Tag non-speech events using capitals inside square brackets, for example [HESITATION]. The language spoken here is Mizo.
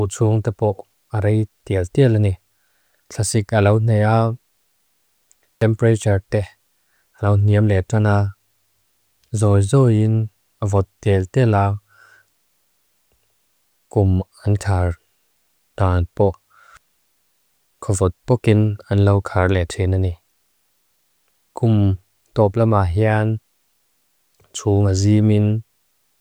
tsung tepo arey teel-teelini. [HESITATION] Tlasik alaw nea. [HESITATION] Temperature teh alaw neam letana. Zoi zoin avod teel-teelaw. [HESITATION] Kum ang tar [HESITATION] danpo. [HESITATION] Kovod pokin ang lau kar letinani. [HESITATION] Kum topla ma hian. [HESITATION] Tsung zeemin.